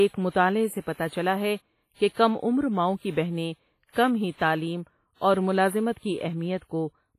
ایک مطالعے سے پتہ چلا ہے کہ کم عمر ماؤں کی بہنیں کم ہی تعلیم اور ملازمت کی اہمیت کو